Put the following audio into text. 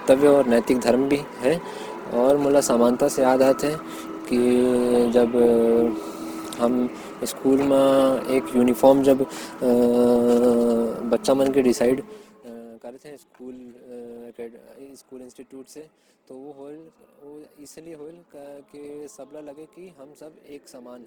नैतिक कर्तव्य हवे।